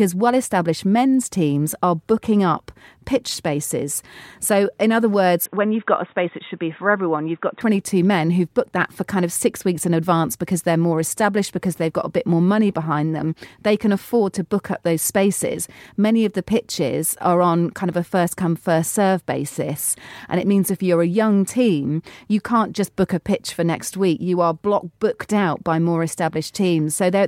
well established men's teams are booking up pitch spaces. So, in other words, when you've got a space that should be for everyone, you've got 22 men who've booked that for kind of six weeks in advance because they're more established, because they've got a bit more money behind them. They can afford to book up those spaces. Many of the pitches are on kind of a first come, first serve basis. And it means if you're a young team, you can't just book a pitch for next week. You are block booked out by more established teams. So, there,